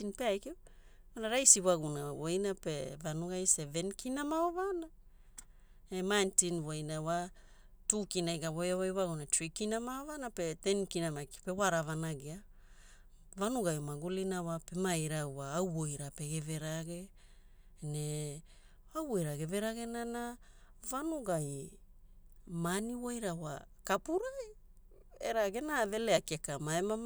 ne peaikiwa. Kwalana raisi ewaguna voina vanugai seven kina maovana ne maantin voina wa two kinai gavoia wai iwaguna trikina maovana pe ten kina maki pewara vanagia. Vanugai magulina wa pema irau wa au voira pegeverage ne au voira geveragena na vanugai maani voira wa kapurai. Era gena velea kiaka maema